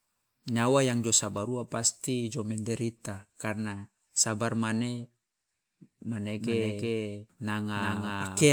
nyawa yang jo sabar ua pasti jo menderita karena sabar mane manege nanga pakeang